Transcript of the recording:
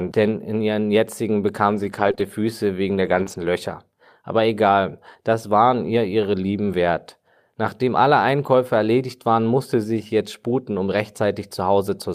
denn in ihren jetzigen bekam sie kalte Füße wegen der ganzen Löcher. Aber egal, das waren ihr ihre Lieben wert. Nachdem alle Einkäufe erledigt waren, musste sie sich jetzt sputen, um rechtzeitig zu Hause zu